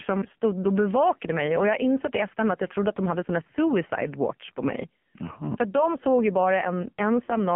som stod och bevakade mig och jag insett i efterhand att jag trodde att de hade sina suicide watch på mig. Jaha. För de såg ju bara en ensam